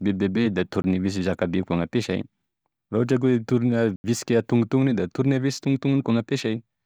be de be da torinevisy zakabe koa gn'ampesay raha ohatra ka hoe tor- visy atognitogniny da torinevisy atognitogniny koa gn'ampesay,